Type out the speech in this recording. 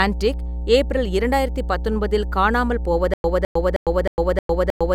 பான்டிக் April இரண்டாயிரத்து பத்தொன்பதில் காணாமல் போவதற்கு